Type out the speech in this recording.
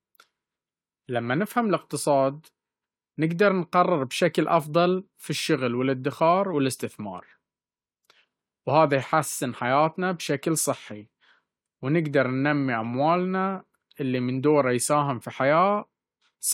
لما نفهم الاقتصاد، نقدر نقرر بشكل أفضل في الشغل والادخار والاستثمار، وهذا يحسن حياتنا بشكل صحي ونقدر نمي أموالنا اللي من دوره يساهم في حياة